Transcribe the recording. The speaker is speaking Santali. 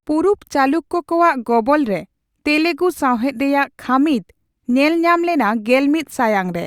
ᱯᱩᱨᱩᱵ ᱪᱟᱞᱩᱠᱠᱚ ᱠᱚᱣᱟᱜ ᱜᱚᱵᱚᱞᱨᱮ ᱛᱮᱞᱮᱜᱩ ᱥᱟᱹᱣᱦᱮᱫ ᱨᱮᱭᱟᱜ ᱠᱷᱟᱹᱢᱤᱫ ᱧᱮᱞ ᱧᱟᱢ ᱞᱮᱱᱟ ᱜᱮᱞᱢᱤᱛ ᱥᱟᱭᱟᱝᱨᱮ